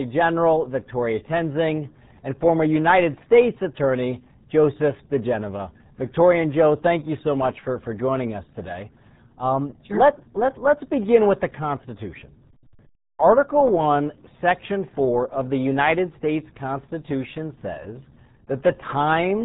General Victoria Toensing and former United States Attorney Joseph diGenova. Victoria and Joe, thank you so much for, for joining us today. Um, sure. let, let, let's begin with the Constitution. Article 1, Section 4 of the United States Constitution says that the times,